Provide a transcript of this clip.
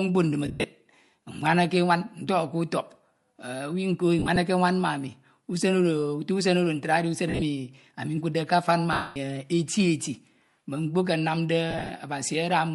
mkpo, ndimekide, nwanake enwan ntọhọke utọk, euh owu nko inwanake enwan ma ami, usen oro, uto usen oro ntra edi usen emi ami nkudde ke afan ma eti eti, mme mkpo eke nnamde, Abasi ada